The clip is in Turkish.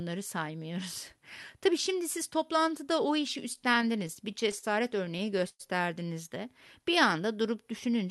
Onları saymıyoruz. tabii şimdi siz toplantıda o işi üstlendiniz. Bir cesaret örneği gösterdiniz de. Bir anda durup düşününce